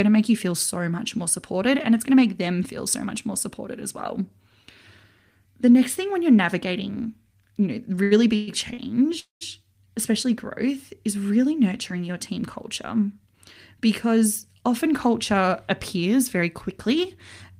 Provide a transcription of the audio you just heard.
to make you feel so much more supported and it's going to make them feel so much more supported as well. The next thing when you're navigating you know, really big change, especially growth, is really nurturing your team culture because often culture appears very quickly.